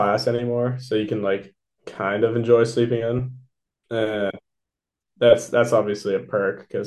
class anymore, so you can like kind of enjoy sleeping in. Uh, that's that's obviously a perk because